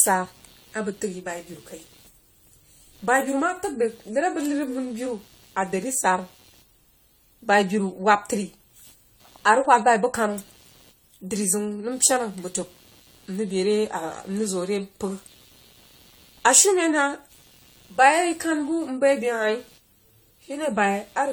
saa bəg təg yi bai biru kai. Bai biru ma təg rəg nəriabəg nəri rəg hun biru a dari sara bai biru wab təri a rəg whad bai bu kanu drizəun nəm pena bəg dub n rəg bere n rəg zore pəgh shumen hah bai a i kanbu mbe be hah shine bai nəri